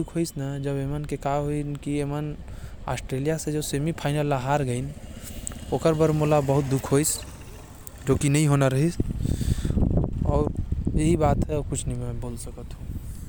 होएत रहिस।